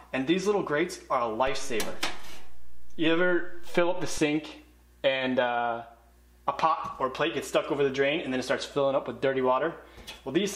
And these little grates are a lifesaver. You ever fill up the sink and uh, a pot or a plate gets stuck over the drain and then it starts filling up with dirty water? Well, these